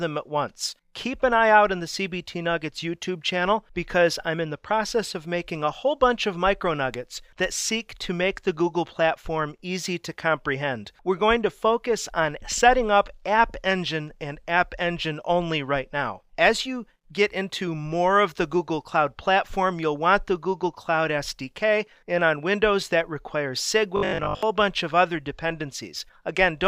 them at once keep an eye out on the CBT Nuggets YouTube channel because I'm in the process of making a whole bunch of micro nuggets that seek to make the Google platform easy to comprehend. We're going to focus on setting up App Engine and App Engine only right now. As you get into more of the Google Cloud platform, you'll want the Google Cloud SDK, and on Windows, that requires Cygwin and a whole bunch of other dependencies. Again,